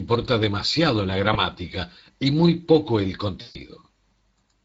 importa demasiado la gramática y muy poco el contenido.